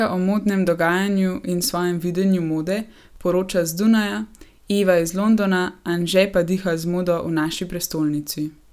o modnem dogajanju in svojem videnju mode poroča z Dunaja, Eva iz Londona, Anže pa diha z modo v naši prestolnici.